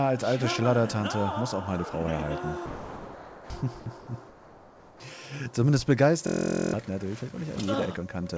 als alte Schladdertante ah. muss auch mal die Frau erhalten. Zumindest begeistert hat natürlich vielleicht auch nicht an jeder Ecke und Kante.